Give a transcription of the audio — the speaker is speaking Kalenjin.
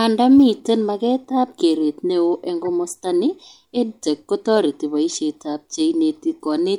Andaa miten magetab keret neo eng komostani, EdTech kotoreti boishetab cheineti